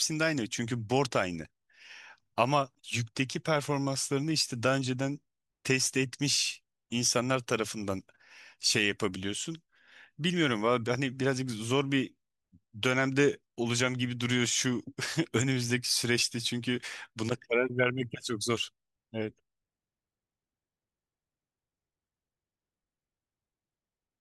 hepsinde aynı. Çünkü board aynı. Ama yükteki performanslarını işte daha önceden test etmiş insanlar tarafından şey yapabiliyorsun. Bilmiyorum valla hani birazcık zor bir dönemde olacağım gibi duruyor şu önümüzdeki süreçte çünkü buna karar vermek de çok zor. Evet.